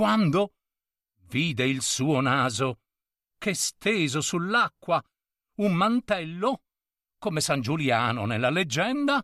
quando vide il suo naso, che steso sull'acqua, un mantello, come San Giuliano nella leggenda,